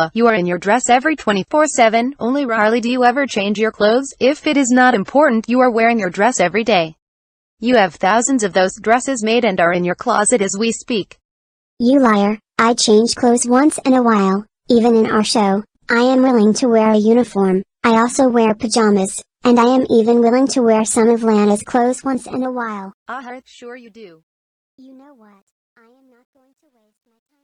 you are in your dress every 24-7, only rarely do you ever change your clothes, if it is not important you are wearing your dress every day. You have thousands of those dresses made and are in your closet as we speak. You liar, I change clothes once in a while, even in our show, I am willing to wear a uniform, I also wear pajamas, and I am even willing to wear some of Lana's clothes once in a while. Ah, uh sure you do. You know what, I am not going to waste my time